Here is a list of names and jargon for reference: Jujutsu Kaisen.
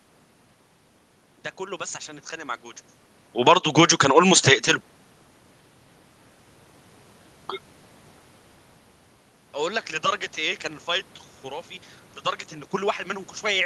ده كله بس عشان يتخانق مع جوجو وبرضه جوجو كان اولموست هيقتله اقول لك لدرجه ايه كان الفايت خرافي لدرجه ان كل واحد منهم كل شويه